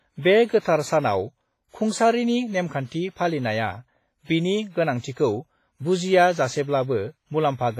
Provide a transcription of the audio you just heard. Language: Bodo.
बे गोथार सानाव खुंसारिनि नेमखान्थि फालिनाया, बिनि गोनांथिखौ बुजियाजासेब्लाबो, मुलाम्फा